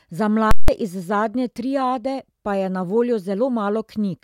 Za mlade iz zadnje triade pa je na voljo zelo malo knjig.